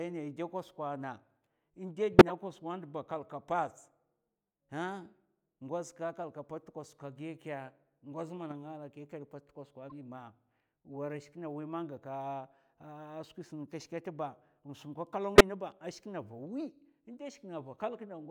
daina è dè kosuk ana in dè dna kosuk ntba kal ka pats huh ngawz ka a kalka pats ta kosuk ka giyè kè? Ngwaz mana nga nga a halaki a kèl ptas ta kosukwa bi ma war a shik na wi man in gaka skwis na kash kat ba, in sumka kolokwi nènga ba shik na va wi, nda shik nènga wi